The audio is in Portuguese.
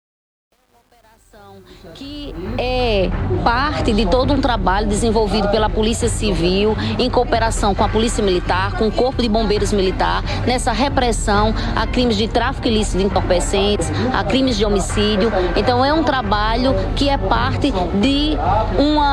também. É uma operação que é parte de todo um trabalho desenvolvido pela Polícia Civil, em cooperação com a Polícia Militar, com o Corpo de Bombeiros Militar, nessa repressão a crimes de tráfico ilícito de entorpecentes, a crimes de homicídio. Então é um trabalho que é parte de uma